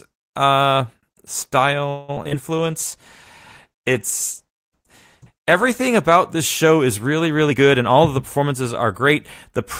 uh, style influence. It's everything about this show is really really good, and all of the performances are great. The